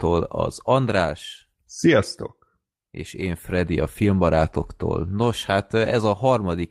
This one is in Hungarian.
az András. Sziasztok! És én Freddy a filmbarátoktól. Nos, hát ez a harmadik